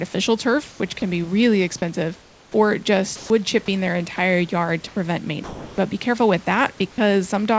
artificial turf, which can be really expensive, or just wood chipping their entire yard to prevent maintenance. But be careful with that because some